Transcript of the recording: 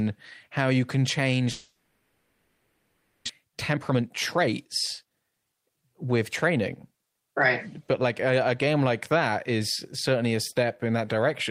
how you can change temperament traits with training. Right. But like a, a, game like that is certainly a step in that direction.